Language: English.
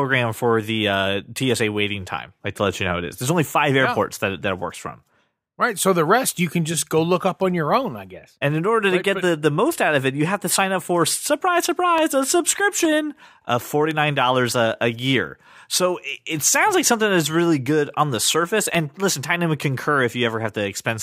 program for the uh, TSA waiting time. Like to let you know it is. There's only five oh. airports yeah. that, that it works from. Right. So the rest you can just go look up on your own, I guess. And in order to right, get but- the, the most out of it, you have to sign up for surprise, surprise, a subscription of $49 a, a year. So it, it sounds like something that's really good on the surface. And listen, Tiny would concur if you ever have to expense